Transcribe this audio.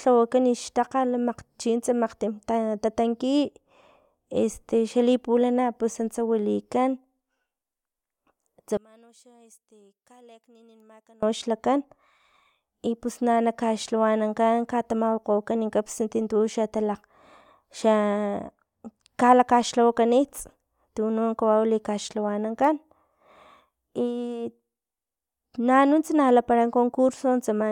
lhawakan xtakgal na maxchi chintse makgtim ta- tatanki este xalipulana pus antsa wilikan, tsama noxa este kalekninimak noxlakan i pus na na laxlhawanankan katamawakan kapsnat tu xatalakg xa kalakaxlhawakanits, tuno kawau kaxlhawanankan i nanuntsa na lapara concurso tsama